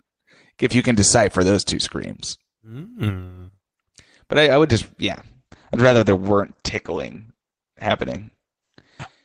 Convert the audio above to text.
if you can decipher those two screams, mm. but I, I would just yeah, I'd rather there weren't tickling happening.